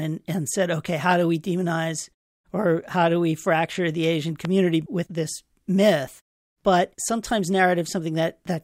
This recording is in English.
and, and said, okay, how do we demonize or how do we fracture the Asian community with this myth? But sometimes narrative, something that, that